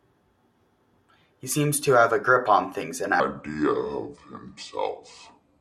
He seems to have a grip on things, an idea of himself.